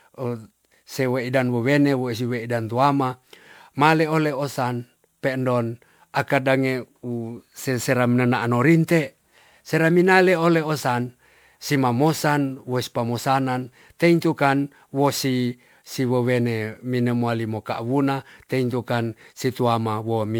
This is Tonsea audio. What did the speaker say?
nse weidan wowene wo se weidan tuama ma leo leo san pendon aka dange u sesera me nonaan no rinte sera mia leo leo san sima mosan wos pa mosana n teintu kan wo si si wowene mine moali mo ka wuna teintu kan si tuama wo